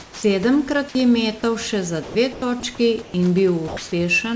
Sedemkrat je metal še za dve točki in bil uspešen